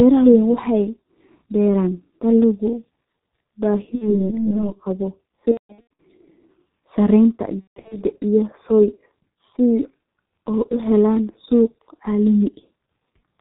Beeraha waaweyn waxay beeraan dalagyo baahi weyn loo qabo sida sarreenka, galleyda, iyo soy si ay u helaan suuqyada caalamka.